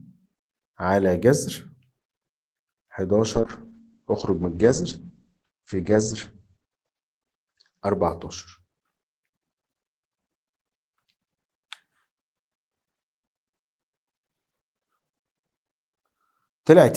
على جذر حداشر اخرج من الجذر في جذر أربعتاشر طلعت